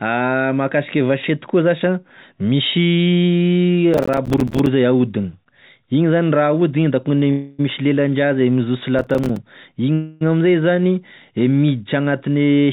Ah mahakasike vasety koa zà sa, misy raha boribory zay ahodigny, igny zany raha ahodigny da akô ania misy lelan-draha zay mijotso lahatamign'ao, igny amizay zany e miditry agnatine